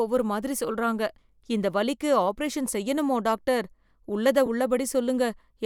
ஒவ்வொரு மாதிரி சொல்றாங்க... இந்த வலிக்கு ஆப்பரேஷன் செய்யணுமோ டாக்டர்? உள்ளத உள்ளபடி சொல்லுங்க.